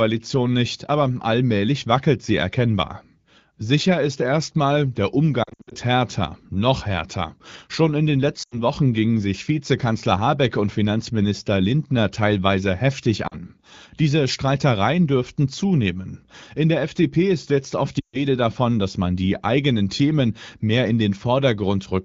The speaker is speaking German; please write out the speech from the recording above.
Ampelkoalition nicht, aber allmählich wackelt sie erkennbar. Sicher ist erstmal, der Umgang wird härter, noch härter. Schon in den letzten Wochen gingen sich Vizekanzler Habeck und Finanzminister Lindner teilweise heftig an. Diese Streitereien dürften zunehmen. In der FDP ist jetzt oft die Rede davon, dass man die eigenen Themen mehr in den Vordergrund rücken